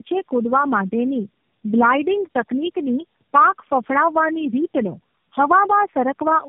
નીચે કૂદવા માટેની, ગ્લાઈડીંગ તકનીકની પાંખ ફફડાવાની રીતનો, હવામાં સરકવા